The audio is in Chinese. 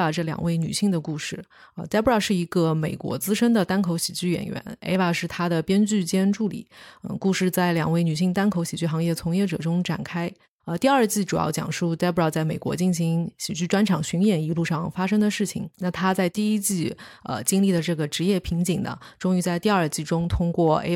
这两位女性的故事。啊，Debra 是一个美国资深的单口喜剧演员，Ava 是她的编剧兼助理。嗯，故事在两位女性单口喜剧行业从业者中展开。呃，第二季主要讲述 Debra 在美国进行喜剧专场巡演一路上发生的事情。那她在第一季呃经历的这个职业瓶颈呢，终于在第二季中通过